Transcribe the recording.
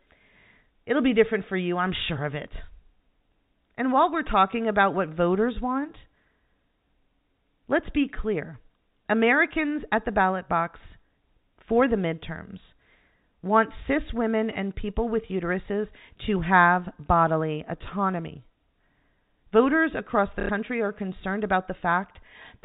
it'll be different for you, I'm sure of it. And while we're talking about what voters want, let's be clear Americans at the ballot box for the midterms want cis women and people with uteruses to have bodily autonomy. Voters across the country are concerned about the fact